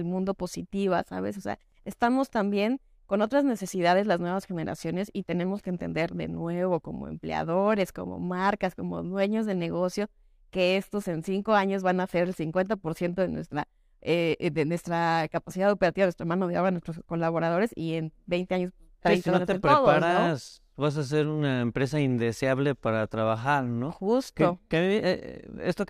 mundo positiva, ¿sabes? O sea, estamos también con otras necesidades las nuevas generaciones y tenemos que entender de nuevo como empleadores, como marcas, como dueños de negocio, que estos en cinco años van a hacer el 50% de nuestra, eh, eh, de nuestra capacidad operativa, nuestra mano de obra, nuestros colaboradores y en 20 años... si no te preparas vas a ser una empresa indeseable para trabajar, ¿no? Justo. Que, eh, eh, esto